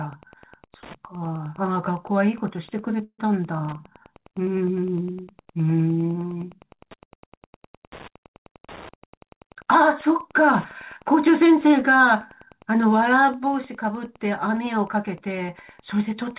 ら。そっか。ああ、学校はいいことしてくれたんだ。うん。うん。ああ、そっか。校長先生が、あの、わら帽子かぶって網をかけて、それで撮って